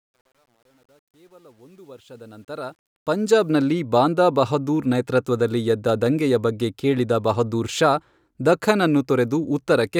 ಸಿಂಗ್ ಅವರ ಮರಣದ ಕೇವಲ ಒಂದು ವರ್ಷದ ನಂತರ, ಪಂಜಾಬ್ ನಲ್ಲಿ ಬಾಂದಾ ಬಹದ್ದೂರ್ ನೇತೃತ್ವದಲ್ಲಿ ಎದ್ದ ದಂಗೆಯ ಬಗ್ಗೆ ಕೇಳಿದ ಬಹದ್ದೂರ್ ಷಾ, ದಖ್ಖನನ್ನು ತೊರೆದು ಉತ್ತರಕ್ಕೆ